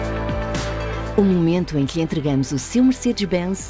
O momento em que lhe entregamos o seu Mercedes-Benz